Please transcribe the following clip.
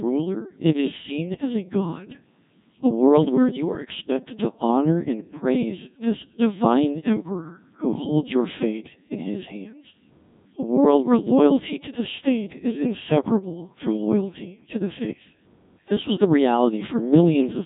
ruler and is seen as a god. A world where you are expected to honor and praise this divine emperor who holds your fate in his hands. A world where loyalty to the state is inseparable from loyalty to the faith. This was the reality for millions of